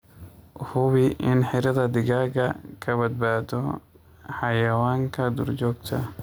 Hubi in xiradhaa digaaga ka badbaado xayawaanka duurjoogta ah.